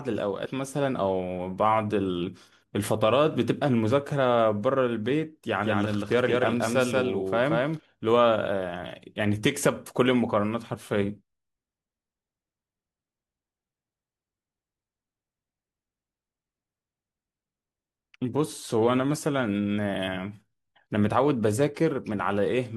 الاوقات مثلا او بعض ال- الفترات بتبقى المذاكره بره البيت يعني الاختيار الامثل وفاهم اللي هو آه، يعني تكسب في كل المقارنات حرفيا بص هو انا مثلا آه، انا متعود بذاكر من على ايه